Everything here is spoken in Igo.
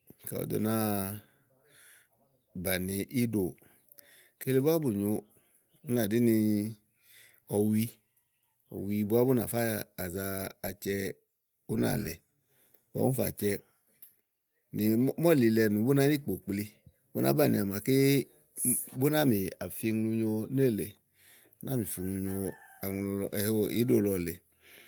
kayi ùú do náa bàni íɖò, kele búá bù nyo ú nà ɖí ni ɔwi, ɔwi bú á bú nàfá zàa cɛ́ únàlèe. ígbɔ úni fã cɛ nì mɔ́ɔ̀lilɛ ènù bú nàá yi kpòkpli bú nàá banìià màaké bú nàáa mí à fi iŋlu nyo nélèe bú náa mì fi ŋlunyo aŋlu lɔ, íɖo lɔ lèe.